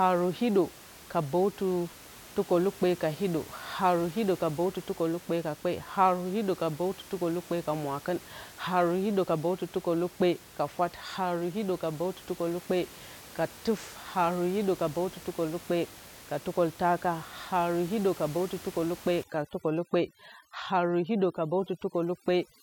haru hiɗǝ ka bǝwtɨ tukǝlukpe ka hiɗo haru hiɗǝ ka bǝwtɨ tukǝlukpe ka kpe haru hiɗǝ ka bǝwtɨ tukǝlukpe ka mwakɨn haru hiɗǝ ka bǝwtɨ tukǝlukpe ka fwat haru hiɗǝ ka bǝwtɨ tukǝlukpe ka tuf haru hiɗǝ ka bǝwtɨ tukǝlukpe ka tukǝltaka haru hiɗǝ ka bǝwtɨ tukǝlukpe ka tukǝlukpe haru hiɗǝ ka bǝwtɨ tukǝlukpe